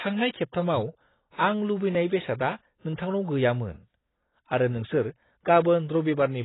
थांनाय खेबथामाव आं लुबैनाय बेसादआ नोंथांनाव गैयामोन आरो नोंसोर गाबोन रबिबारनि